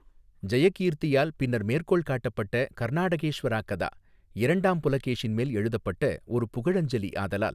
ஜெயகீர்த்தியால் பின்னர் மேற்கோள் காட்டப்பட்ட கர்நாடேஷ்வரா கதா , இரண்டாம் புலகேஷின் மேல் எழுதப்பட்ட ஒரு புகழஞ்சலி ஆதலால்